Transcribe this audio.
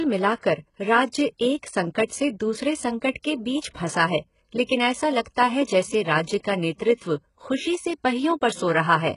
मिलाकर, राज्य एक संकट से दूसरे संकट के बीच फंसा है लेकिन ऐसा लगता है जैसे राज्य का नेतृत्व खुशी से पहियों पर सो रहा है